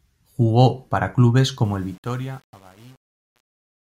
Jugó para clubes como el Vitória, Avaí, Grêmio,